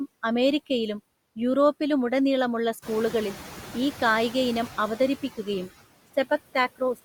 അമേരിക്കയിലും യൂറോപ്പിലുമുടനീളമുള്ള സ്കൂളുകളിൽ ഈ കായികയിനം അവതരിപ്പിക്കുകയും സെപക് താക്രോ